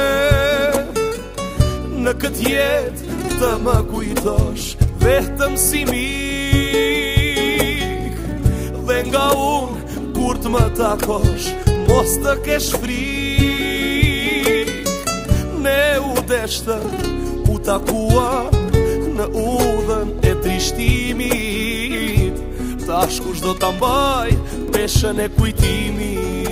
Në këtë jetë të më kujtosh Vetëm si mik Dhe nga unë kur të më takosh Mos të kesh frik qeshtë U takua në udhën e trishtimit Tash kush do të mbaj peshen e kujtimit